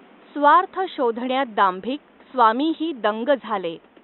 स्वार्थ शोधण्यात दांभिक, स्वामीही दंग झाले